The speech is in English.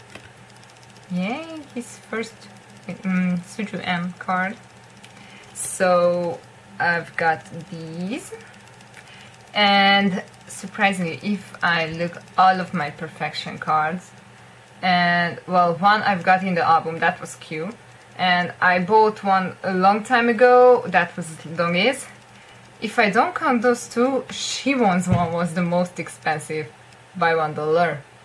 Yay, his first um, Suju M card. So I've got these and surprisingly if I look all of my perfection cards and well one I've got in the album that was Q and I bought one a long time ago that was Donghae's if I don't count those two Siwon's one was the most expensive by one dollar